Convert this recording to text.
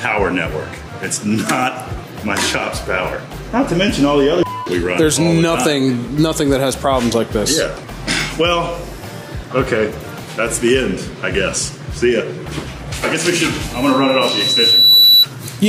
power network. It's not my shop's power. Not to mention all the other we run. There's nothing, the nothing that has problems like this. Yeah. Well, okay. That's the end, I guess. See ya. I guess we should, I'm gonna run it off the extension cord.